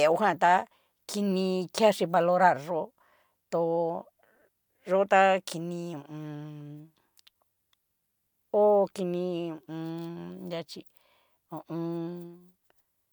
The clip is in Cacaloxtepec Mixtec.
deojan tá, kini kexhi valoral yó to yó ta kini hu u un. ho kini hu u u. nria achí ho o on.